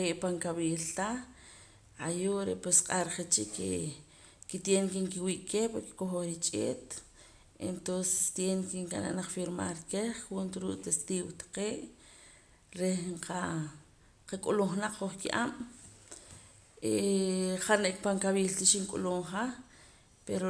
pan kabiilta ayo' pues xq'ar ja cha kee ke tiene ke nkiwii' keh porque como rich'eet entonces tiene ke nka'nam naq firmar keh junto ruu' testigo taqee' reh nqaa qak'ulub' ja naq hoj ki'ab' eeh han re'ka pan kabiilta xink'ulub' ja pero